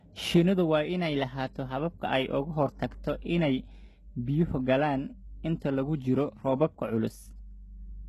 Shinnidu waa inay lahaataa habab ay uga hortagto inay biyuhu galaan inta lagu jiro roobabka culus.